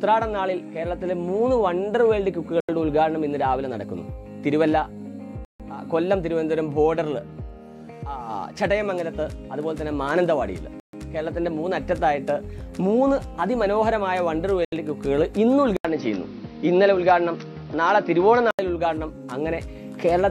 ഉത്രാടം നാളിൽ കേരളത്തിലെ മൂന്ന് വണ്ടർ വേൾഡ് കുക്കുകളുടെ ഉദ്ഘാടനം ഇന്ന് രാവിലെ നടക്കുന്നു തിരുവല്ല കൊല്ലം തിരുവനന്തപുരം ബോർഡറിൽ ചടയമംഗലത്ത് അതുപോലെ തന്നെ മാനന്തവാടിയിൽ കേരളത്തിൻ്റെ മൂന്നറ്റത്തായിട്ട് മൂന്ന് അതിമനോഹരമായ വണ്ടർ വേൾഡ് കുക്കുകൾ ഇന്ന് ഉദ്ഘാടനം ചെയ്യുന്നു ഇന്നലെ ഉദ്ഘാടനം നാളെ തിരുവോണ നാളിൽ ഉദ്ഘാടനം അങ്ങനെ കേരളത്തിലെ